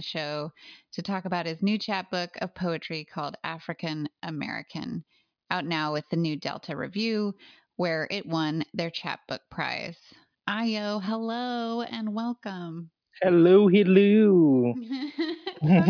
show to talk about his new chapbook of poetry called African American, out now with the new Delta Review, where it won their chapbook prize. Ayo, hello and welcome. Hello, hello. so